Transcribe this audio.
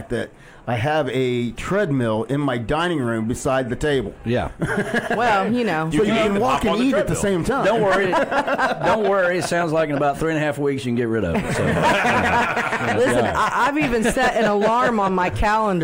that I have a treadmill in my dining room beside the table. Yeah. well, you know, so you, you can, can walk and eat treadmill. at the same time. Don't worry. don't worry. It sounds like in about three and a half weeks you can get rid of it. So. Listen, I, have even set an alarm on my calendar